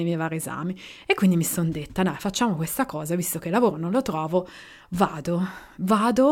miei vari esami, e quindi mi sono detta, dai, facciamo questa cosa, visto che il lavoro non lo trovo, vado, vado